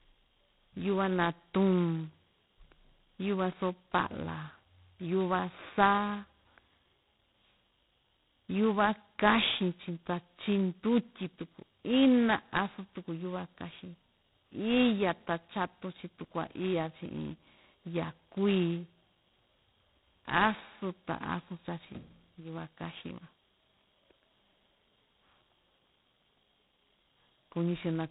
Yuva natuun, yuva so paꞌla, yuva saa, yuva kaxin ta chiꞌin ndutyi tuku, ina asɨn tuku yuva kaxɨin, iya ta chatu chii tukuaiya, chiꞌin yakui asɨn ta asɨn chachi yuva kaxɨn van, kuñi‑chi